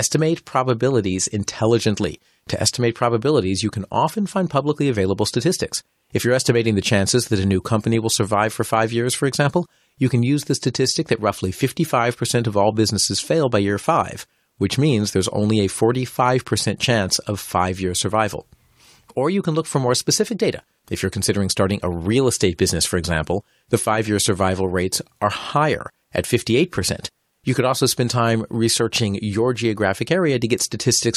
Estimate probabilities intelligently. To estimate probabilities, you can often find publicly available statistics. If you're estimating the chances that a new company will survive for five years, for example, you can use the statistic that roughly 55% of all businesses fail by year five, which means there's only a 45% chance of five year survival. Or you can look for more specific data. If you're considering starting a real estate business, for example, the five year survival rates are higher at 58%. You could also spend time researching your geographic area to get statistics